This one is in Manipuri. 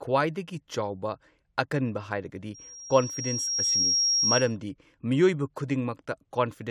ꯈ꯭ꯋꯥꯏꯗꯒꯤ ꯆꯥꯎꯕ ꯑꯀꯟꯕ ꯍꯥꯏꯔꯒꯗꯤ ꯀꯣꯟꯐꯤꯗꯦꯟꯁ ꯑꯁꯤꯅꯤ ꯃꯔꯝꯗꯤ ꯃꯤꯑꯣꯏꯕ ꯈꯨꯗꯤꯡꯃꯛꯇ ꯀꯣꯟꯐꯤꯗꯦꯟꯁ